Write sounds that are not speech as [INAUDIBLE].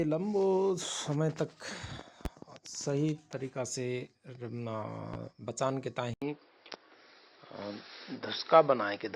लम्बो समयतक सहि तरिकासे [HESITATION] बचानके ताहिं [HESITATION] धुस्का बनाएके